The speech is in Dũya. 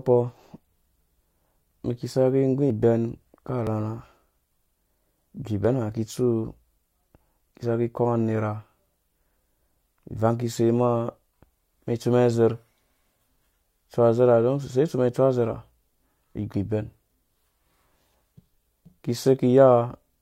mum iki isaki igu ibɛn aka rharha, igu ibɛn ha ngge ikitsu isaki ikong anera aka rharha ivang ikise uma umɛn itsimɛn itsumɛn azer itsua zarha use utsu mɛn itsu azerha? Iguibɛn iki isei ni iyaa